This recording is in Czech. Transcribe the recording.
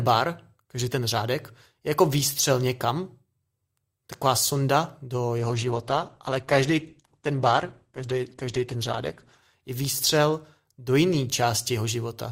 bar Každý ten řádek je jako výstřel někam, taková sonda do jeho života, ale každý ten bar, každý, každý ten řádek je výstřel do jiné části jeho života.